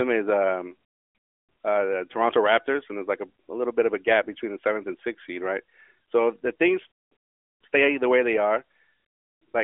them is um, uh, the Toronto Raptors, and there's like a, a, little bit of a gap between the seventh and sixth seed, right? So if the things stay the way they are, like